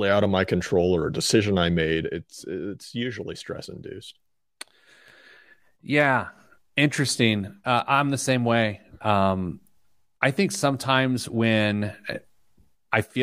out of my control or a decision i made it's it's usually stress induced yeah, interesting. Uh, I'm the same way. Um, I think sometimes when uh, I feel